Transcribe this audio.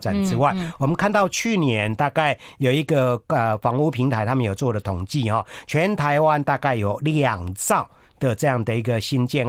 展之外，我们看到去年大概有一个。呃，房屋平台他们有做了统计哦，全台湾大概有两兆的这样的一个新建